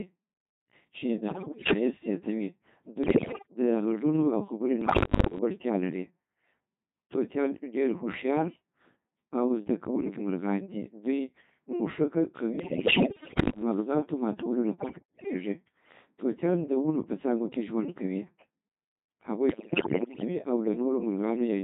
چې د هغوی ښایست زیاتوي دوی د غږونو او خبرې نقلولو وړتیا لري. طوطيان ډېر هوښیار او زده کوونکي مرغان دي دوی مښوکه قوي وي چې د مغزاتو ماتولو لپاره کارېږي. طوطيان د ونو په څانګو کې ژوند کوي هغوی ډېر ټولنیز وي او له نورو مرغانو یا